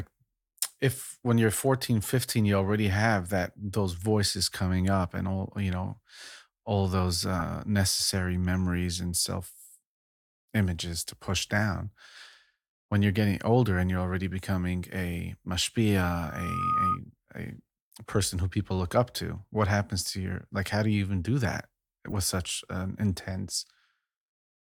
if when you're 14 15 you already have that those voices coming up and all you know all those uh, necessary memories and self images to push down. When you're getting older and you're already becoming a mashpia, a, a, a person who people look up to, what happens to your, like, how do you even do that with such an intense